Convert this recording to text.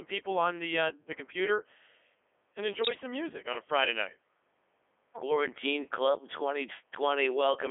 people on the uh, the computer, and enjoy some music on a Friday night. Quarantine Club 2020. Welcome